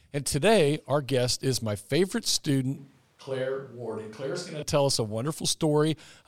And today, our guest is my favorite student, Claire Ward. And Claire's going to tell us a wonderful story